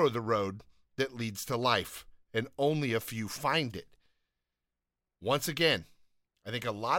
the road that leads to life, and only a few find it. Once again, I think a lot